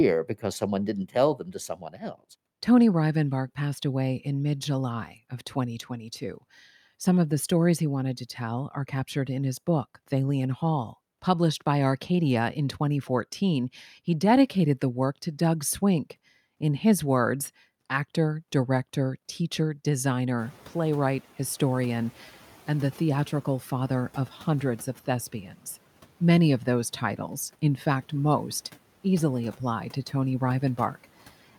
because someone didn't tell them to someone else. Tony Rivenbark passed away in mid July of 2022. Some of the stories he wanted to tell are captured in his book, Thalian Hall. Published by Arcadia in 2014, he dedicated the work to Doug Swink. In his words, actor, director, teacher, designer, playwright, historian, and the theatrical father of hundreds of thespians. Many of those titles, in fact, most, easily apply to Tony Rivenbark.